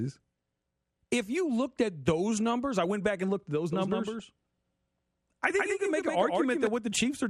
if you looked at those numbers, I went back and looked at those numbers. I think you could make an argument that what the Chiefs are